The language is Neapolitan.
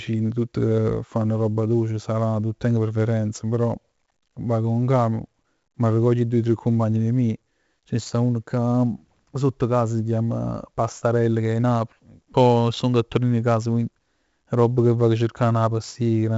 vicin, tutt che fann roba doce, salato, nun tengo preferenze, però vago con calma. M'arrecoglio doje o tre cumpagn d' 'e meje, ce ne sta uno cà sotto casa, s' chiama Pastarell che è 'e Napl. Poi ij stong a Torino 'e casa, quindi roba che vago cercann 'a pastiera,